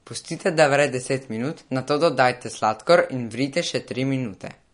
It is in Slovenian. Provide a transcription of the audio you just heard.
Pustite, da vre deset minut, nato dodajte sladkor in vrite še tri minute.